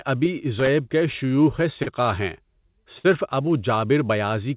ابی ذِئْب کے شیوخ ثقہ ہیں، صرف ابو جابر بَیَاضِی